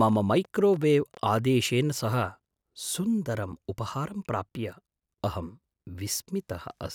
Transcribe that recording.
मम मैक्रोवेव् आदेशेन सह सुन्दरम् उपहारं प्राप्य अहं विस्मितः अस्मि।